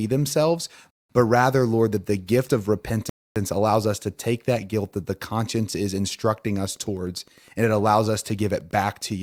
themselves, but rather, Lord, that the gift of repentance allows us to take that guilt that the conscience is instructing us towards and it allows us to give it back to